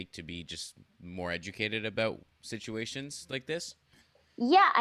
to be just more educated about situations like this? Yeah, I